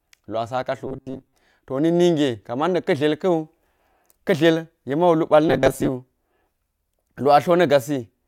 lu asaka tloti to na̱k ninge kaman na̱kka̱ dlel ka̱awu, ka̱ dlel kaman lu bal na̱ gasiwu, lu a tlo naga si